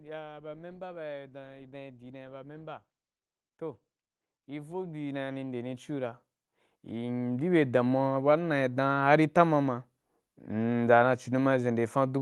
ya bye member ba e danyi dii dan i ba member toh i ro bju i dan i noe ni cu ra n di bye damuya bua nna dan i ra har tama ma mbya na ci don ma zende ma fan